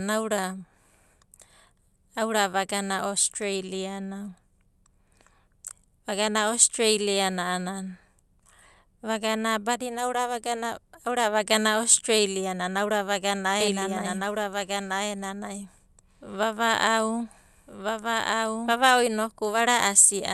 a'ana aura vagana ostreiliana. Vagana ostreiliana a'anan vagana badina aura vagana aura a'aenanai vava'au. Vava'au inoku a'anan